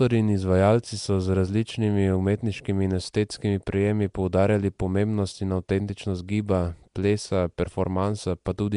in izvajalci so z različnimi umetniškimi in estetskimi prijemi poudarjali pomembnost in avtentičnost giba, plesa, performansa, pa tudi